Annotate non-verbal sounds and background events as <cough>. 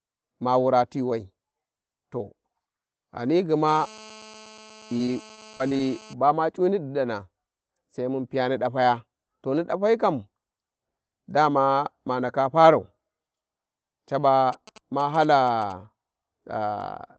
ma wura ti wai to <noise> ghani gma ghi fali bama we, to gma ghi cuwi di didang, sai mun dafaya, to ni dilaya kam dama ma ndaka farau caba ma hala <hesitation>